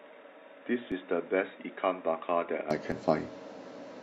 this is the best Ikan Bakar that I can find